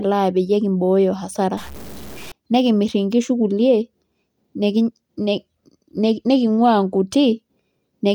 peyie kimbooyo hasara nekimirr nkishu kulie nekingua nkuti